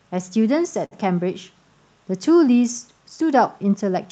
as students at Cambridge the two Lees stood out intellectually